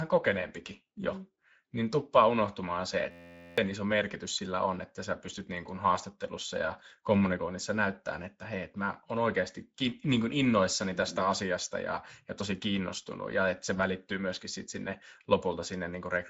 vähän kokeneempikin jo, mm. niin tuppaa unohtumaan se, miten iso merkitys sillä on, että sä pystyt niin kuin haastattelussa ja kommunikoinnissa näyttämään, että hei, että mä oon oikeasti kiin, niin kuin innoissani tästä mm. asiasta ja, ja tosi kiinnostunut, ja että se välittyy myöskin sit sinne lopulta sinne niin kuin